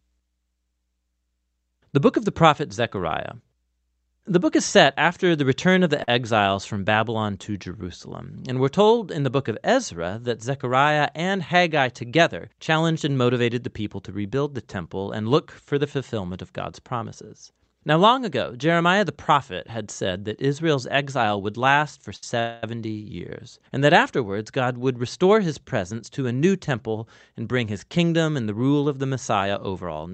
The book of the prophet Zechariah the book is set after the return of the exiles from Babylon to Jerusalem, and we're told in the book of Ezra that Zechariah and Haggai together challenged and motivated the people to rebuild the temple and look for the fulfillment of God's promises. Now, long ago, Jeremiah the prophet had said that Israel's exile would last for 70 years, and that afterwards God would restore his presence to a new temple and bring his kingdom and the rule of the Messiah over all